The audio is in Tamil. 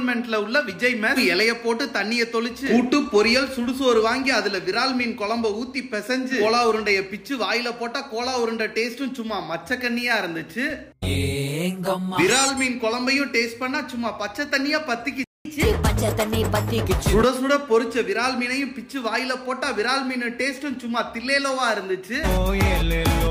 கண்டோன்மெண்ட்ல உள்ள விஜய் மேல இலைய போட்டு தண்ணிய தொளிச்சு கூட்டு பொரியல் சுடுசோறு வாங்கி அதுல விரால் மீன் குழம்ப ஊத்தி பிசைஞ்சு கோலா உருண்டைய பிச்சு வாயில போட்டா கோலா உருண்டை டேஸ்டும் சும்மா கண்ணியா இருந்துச்சு விரால் மீன் குழம்பையும் டேஸ்ட் பண்ணா சும்மா பச்சை தண்ணியா பத்திக்கிச்சு பச்சை தண்ணி பத்திக்குச்சு சுட சுட பொரிச்ச விரால் மீனையும் பிச்சு வாயில போட்டா விரால் மீன் டேஸ்டும் சும்மா தில்லேலோவா இருந்துச்சு